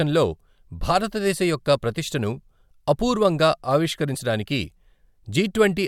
భారతదేశం యొక్క ప్రతిష్టను అపూర్వంగా ఆవిష్కరించడానికి జిట్వంటీ